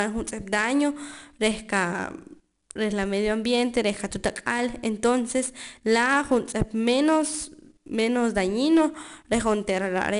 juntz'ep daño reh qa reh la medio ambiente reh qatuut ak'al entonces laa' juntz'ep menos menos dañino reh jontera